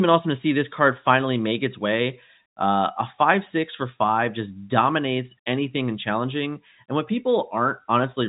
been awesome to see this card finally make its way. Uh, a five six for five just dominates anything and challenging. And what people aren't honestly